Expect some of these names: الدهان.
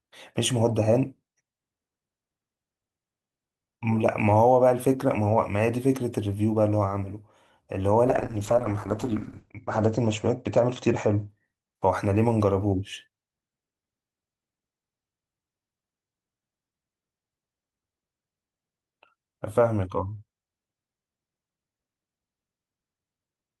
مش ما هو الدهان م- لا ما هو بقى الفكرة ما هو ما هي دي فكرة الريفيو بقى اللي هو عامله اللي هو لقى إن فعلا محلات ال- محلات المشويات بتعمل فطير حلو فاحنا ليه ما نجربوش فاهمك اه